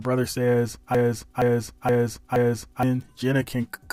brother says, "I reason. Jenna can